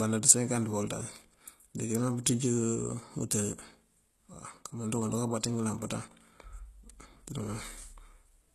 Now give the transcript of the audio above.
bandáat senkant volëtas di kayëlan pënţíj utele waw kamënţ kuŋ kaduka bá ţí ngëlan ţan.